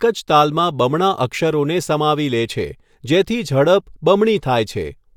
જ તાલમાં બમણા અક્ષરોને સમાવી લે છે, જેથી ઝડપ બમણી થાય છે.